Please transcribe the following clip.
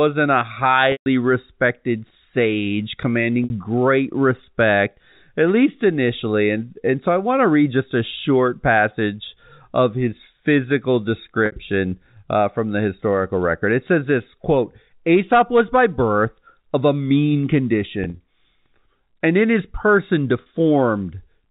wasn't a highly respected sage commanding great respect, at least initially. And, and so I want to read just a short passage of his physical description uh, from the historical record. It says this quote, Aesop was by birth of a mean condition, and in his person deformed